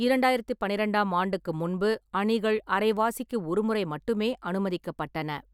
இரண்டாயிரத்து பன்னிரெண்டாம் ஆண்டுக்கு முன்பு அணிகள் அரைவாசிக்கு ஒரு முறை மட்டுமே அனுமதிக்கப்பட்டன.